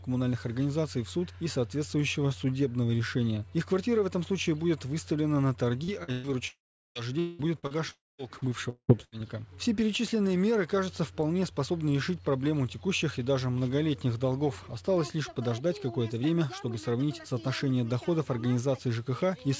коммунальных организаций в суд и соответствующего судебного решения. Их квартира в этом случае будет выставлена на торги, а из вырученных продажи денег будет погашен долг бывшего собственника. Все перечисленные меры, кажется, вполне способны решить проблему текущих и даже многолетних долгов. Осталось лишь подождать какое-то время, чтобы сравнить соотношение доходов организации ЖКХ и